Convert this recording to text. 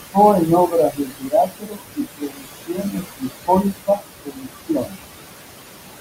en obras de teatro y producciones de Pol-ka Producciones.